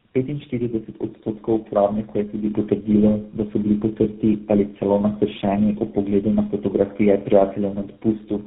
Petinštirideset odstotkov uporabnikov je tudi potrdilo, da so bili potrti ali celo nasršeni ob pogledu na fotografije prijateljev na dopustu.